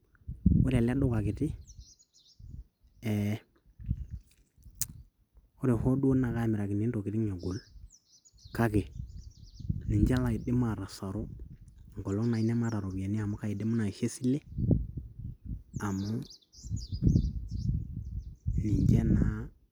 ore eleduka kiti ee ore hoo duo naa kaamirakini ntokitin egol, kake ninche laidim atasaru enkolog aaji nemaata ropiyiani amu kaaidim naisho esile, amu ninche naa